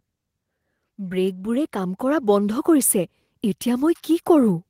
ব্ৰেকবোৰে কাম কৰা বন্ধ কৰিছে। এতিয়া, মই কি কৰোঁ?